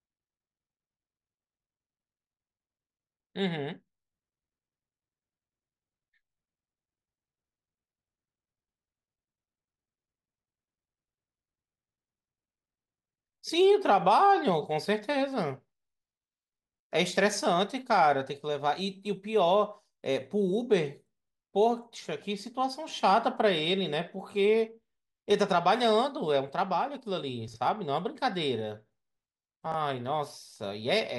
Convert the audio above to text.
uhum. Sim, trabalho, com certeza. É estressante, cara, tem que levar. E, e o pior é pro Uber, poxa, que situação chata pra ele, né? Porque ele tá trabalhando, é um trabalho aquilo ali, sabe? Não é uma brincadeira. Ai, nossa, e é,